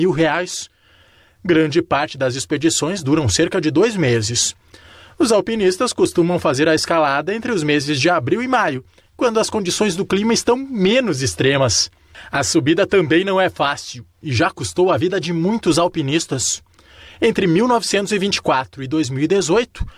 mil reais. Grande parte das expedições duram cerca de dois meses. Os alpinistas costumam fazer a escalada entre os meses de abril e maio, quando as condições do clima estão menos extremas. A subida também não é fácil e já custou a vida de muitos alpinistas. Entre 1924 e 2018,